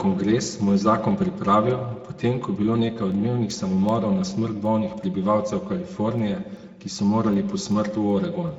kongres mu je zakon pripravil, potem ko je bilo nekaj odmevnih samomorov na smrt bolnih prebivalcev Kalifornije, ki so morali po smrt v Oregon.